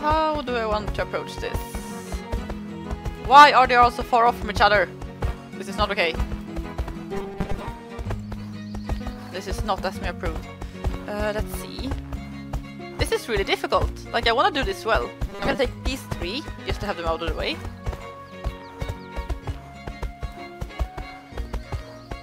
How do I want to approach this? Why are they all so far off from each other? This is not okay. This is not Esme approved. Uh, let's see. This is really difficult. Like, I want to do this well. I'm gonna take these three, just to have them out of the way.